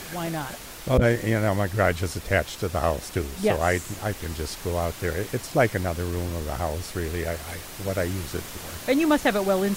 why not? Well, I, you know, my garage is attached to the house too, yes. so I I can just go out there. It's like another room of the house, really. I, I what I use it for. And you must have it well